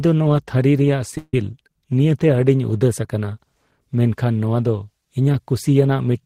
ᱫᱚ ᱱᱚᱣᱟ ᱛᱷᱟᱹᱨᱤ ᱨᱮᱭᱟᱜ ᱥᱤᱵᱤᱞ ᱱᱤᱭᱟᱹᱛᱮ ᱟᱹᱰᱤᱧ ᱩᱫᱟᱹᱥ ᱟᱠᱟᱱᱟ ᱢᱮᱱᱠᱷᱟᱱ ᱱᱚᱣᱟ ᱫᱚ ᱤᱧᱟᱜ ᱠᱩᱥᱤᱭᱟᱱᱟᱜ